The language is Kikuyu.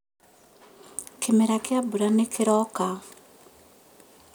Kĩmera kĩa mbura nĩkĩroka